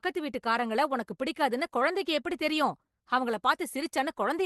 பக்கத்து வீட்டுக்காரங்கள உனக்குப் பிடிக்காதுன்னு கொழந்தைக்கு எப்படித் தெரியும்? அவங்கள பாத்து சிரிச்சான்னு கொழந்தையப்